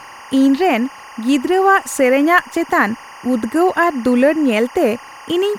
ᱤᱧᱨᱮᱱ ᱜᱤᱫᱽᱨᱟᱹᱣᱟᱜ ᱥᱮᱨᱮᱟᱧ ᱪᱮᱛᱟᱱ ᱩᱫᱽᱜᱟᱹᱣ ᱟᱨ ᱫᱩᱞᱟᱹᱲ ᱧᱮᱞᱛᱮ ᱤᱧᱤᱧ